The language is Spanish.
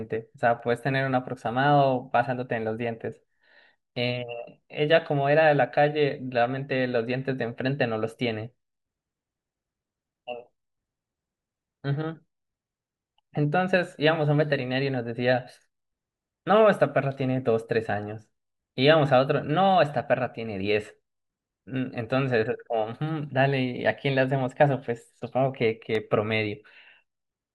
O sea, puedes tener un aproximado basándote en los dientes. Eh, ella, como era de la calle, realmente los dientes de enfrente no los tiene. Ujú. Entonces íbamos a un veterinario y nos decía, no, esta perra tiene dos, tres años. Y íbamos a otro, no, esta perra tiene diez. Mm, Entonces es como, "Mm, dale, ¿y ¿a quién le hacemos caso? Pues supongo que, que promedio.